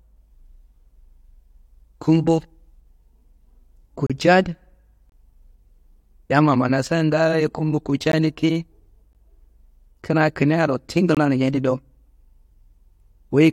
gumbu kutca yamma manasa ndaraye gumbu kutca ti, kina kiliaro ti nglani adi do. Wuyi